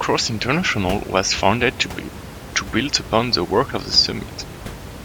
Cross International was founded to build upon the work of the Summit.